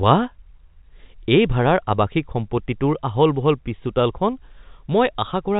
বাহ, এই ভাৰাৰ আৱাসিক সম্পত্তিটোৰ আহল-বহল পিছচোতালখন মই আশা